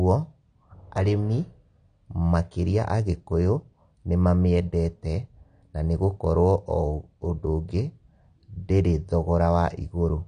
arĩmi makĩria agĩkũyũ nĩmamĩendete na nĩgũkorwo o ũndũ ũngĩ ndĩrĩ thogora wa igũrũ,